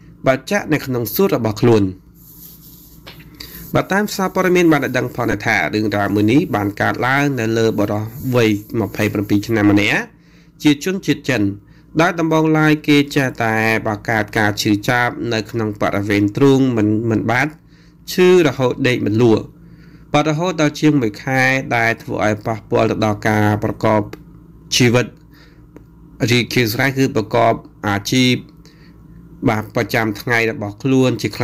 បាត់ចាក់នៅក្នុងសួនរបស់ខ្លួន។បើតាមសារព័ត៌មានបានដឹងផងថារឿងរ៉ាវមួយនេះបានកើតឡើងនៅលើ បរិសវ័យ27ឆ្នាំម្នាក់ជាជនជាតិចិនដែលដំបងឡាយគេចេះតែបកកើតការឈឺចាប់នៅក្នុងបរិវេណទ្រូងមិនមិនបាត់ឈឺរហូតដេកមិនលក់បរិហូតដល់ជាង1ខែដែលធ្វើឲ្យប៉ះពាល់ទៅដល់ការប្រកបជីវិតរីគីស្រ័យគឺប្រកបអាជីពបាទប្រចាំថ្ងៃរបស់ខ្លួនជាខ្